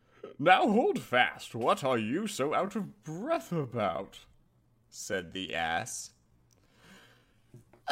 Now hold fast. What are you so out of breath about? said the ass.